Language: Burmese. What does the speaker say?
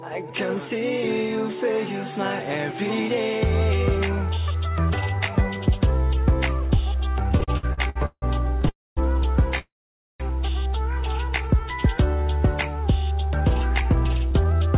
I can see you face smile everyday